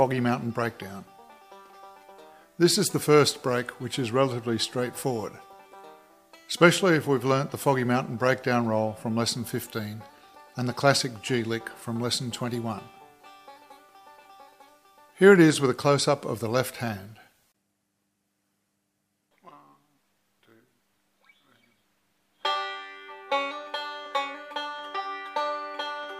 Foggy Mountain Breakdown. This is the first break, which is relatively straightforward, especially if we've learnt the Foggy Mountain Breakdown roll from Lesson 15 and the classic G lick from Lesson 21. Here it is with a close-up of the left hand.